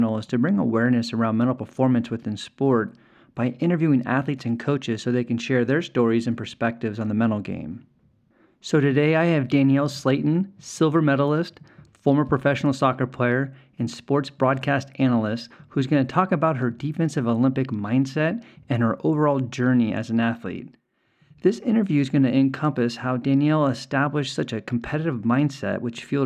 is to bring awareness around mental performance within sport by interviewing athletes and coaches so they can share their stories and perspectives on the mental game. So today I have Danielle Slaton, silver medalist, former professional soccer player, and sports broadcast analyst who's going to talk about her defensive Olympic mindset and her overall journey as an athlete. This interview is going to encompass how Danielle established such a competitive mindset which fueled